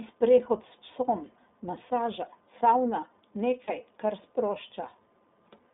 sprehod s psom, masaža, savna, nekaj, kar sprošča.